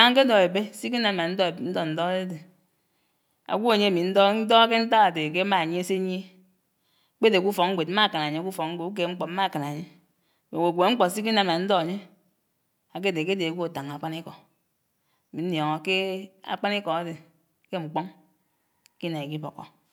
nké dóhó ébé sikinám ná ndó ndó ádédé. Agwo áyémi ndóhó ndóhó kénták ádéhé ké ámáyié séyié, kpédé k'ufókñgwéd mmákán áyé k'ufókñgwéd ukéd mkpó mmákán áyé. Ñkukwéñé mkpó síkínám ná ndó áyé ákédé kédé ágwo átáñá ákpáníkó ámí nníóñó kééé ákpánikó ádé ké mkpóñ kínáíkíbókó